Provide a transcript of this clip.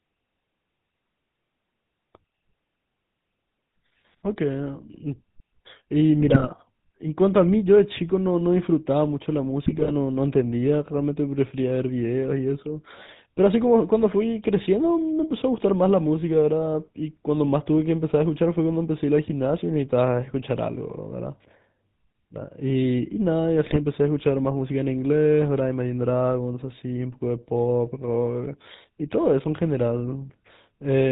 ok. mm, Y mira, en cuanto a mí, yo de chico no, no disfrutaba mucho la música, no, no entendía, realmente prefería ver videos y eso. Pero así como cuando fui creciendo, me empezó a gustar más la música, ¿verdad? Y cuando más tuve que empezar a escuchar fue cuando empecé a ir al gimnasio y necesitaba escuchar algo, ¿verdad? Na- Y, y nada, y así empecé a escuchar más música en inglés, ¿verdad? Imagine Dragons, así, un poco de pop, rock, y todo eso en general. Eh,